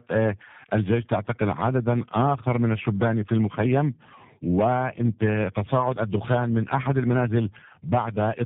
آه، الجيش تعتقل عددا آخر من الشبان في المخيم وانت تصاعد الدخان من أحد المنازل بعد